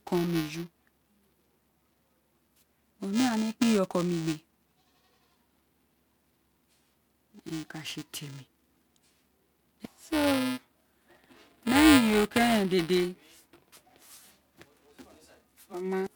kon mr eju temr mi éé wai ne mr kpi iye oko mr igbe eren ka tse temr nr eyin ro keren dede nr eyin ro keren